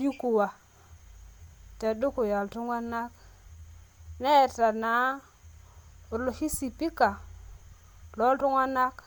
toljikuwa tedukuya iltunganak netaa naa oloshi sipika looltunganak